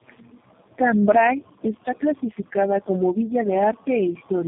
Cambrai está clasificada como Villa de Arte e Historia.